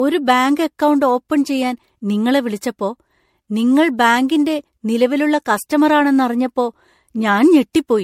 ഒരു bank account open ചെയ്യാൻ നിങ്ങളെ വിളിച്ചപ്പോ നിങ്ങൾ ബാങ്കിന്‍റെ നിലവിലുള്ള കസ്റ്റമർ ആണെന്ന് അറിഞ്ഞപ്പോ ഞാൻ ഞെട്ടിപ്പോയി.